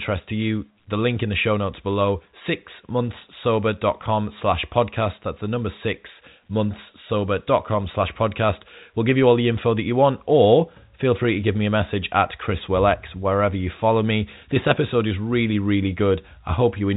interest to you, the link in the show notes below, sixmonthssober.com slash podcast. That's the number six monthssober.com slash podcast. We'll give you all the info that you want, or feel free to give me a message at Chris Willx, wherever you follow me. This episode is really, really good. I hope you